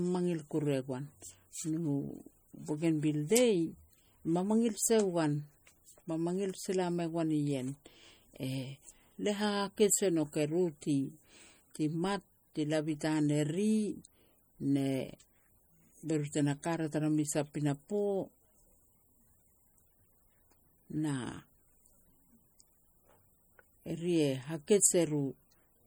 mangil kuru e goan, nu Bougainvile Day, mamangil se goan. Mamangil sila me goan ien, e lia hahakej e nouk eru ti-ti mat ti la bitan eri, ne, be ru te na ka ria tara mes a pinapo, na eri e hakej se ru